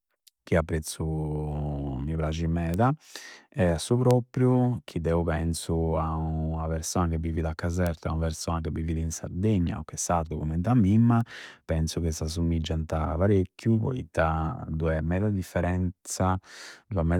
chi pprezzu, mi prsci meda e a su propriu chi deu penzu a ua persona chi bividi a Caserta e ua persona ca bividi in Sardegna, ca è sardu commenti a mimma, penzu ca s'assommiggianta parecchiu poitta du è meda differenza, dua meda